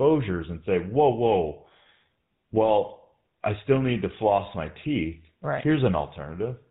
exposures and say, whoa, whoa, well, I still need to floss my teeth. Right. Here's an alternative.